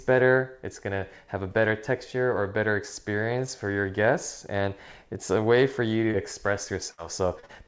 better it's going to have a better texture or a better experience for your guests and it's a way for you to express yourself so